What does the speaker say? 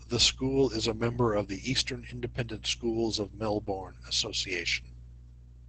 The school is a member of the Eastern Independent Schools of Melbourne association.